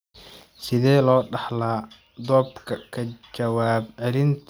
Sidee loo dhaxlaa dopa ka jawaab celinta